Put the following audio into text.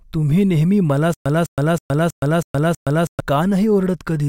तुम्ही नेहमी मलाच का नाही ओरडत कधीच?